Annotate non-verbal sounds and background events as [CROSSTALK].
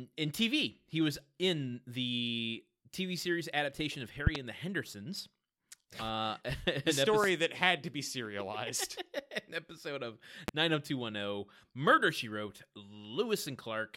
in TV, he was in the TV series adaptation of Harry and the Hendersons. Uh, [LAUGHS] story epi- that had to be serialized. [LAUGHS] an episode of 90210, Murder She Wrote, Lewis and Clark,